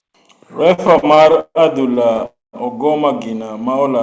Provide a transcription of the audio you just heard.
Refa mar adhula ogoo magina ma olalo